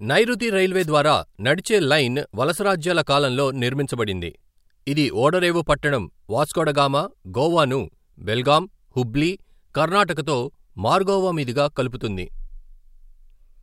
నైరుతి రైల్వే ద్వారా నడిచే లైన్ వలసరాజ్యాల కాలంలో నిర్మించబడింది, ఇది ఓడరేవు పట్టణం వాస్కోడగామా, గోవాను బెల్గాం, హుబ్లీ, కర్నాటకతో మార్గోవా మీదుగా కలుపుతుంది.